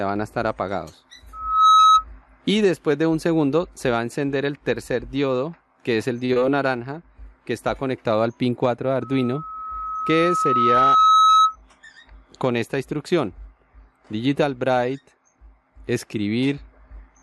van a estar apagados. Y después de un segundo se va a encender el tercer diodo, que es el diodo naranja, que está conectado al pin 4 de Arduino, que sería con esta instrucción. Digital Bright, escribir